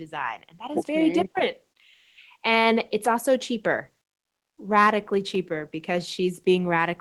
design, and that is okay. very different and it's also cheaper, radically cheaper, because she's being radically